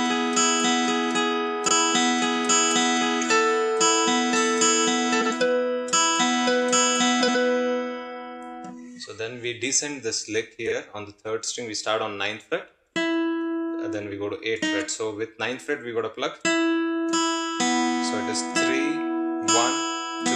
descend this lick here on the third string. We start on ninth fret, and uh, then we go to eighth fret. So with ninth fret, we got to pluck. So it is three, one, two.